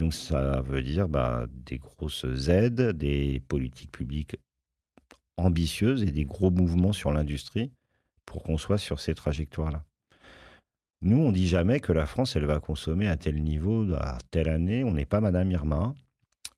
donc ça veut dire bah, des grosses aides, des politiques publiques ambitieuses et des gros mouvements sur l'industrie pour qu'on soit sur ces trajectoires-là. Nous, on dit jamais que la France, elle va consommer à tel niveau, à telle année. On n'est pas Madame Irma.